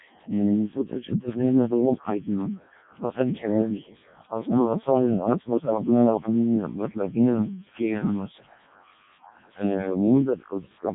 پُتر چوتڑ دے ناں تاں کھائی کیوں ناں۔ آساݪی شہر آساݪے آسا بس اپݨی اپݨی بس لڳی اے۔ ہم بس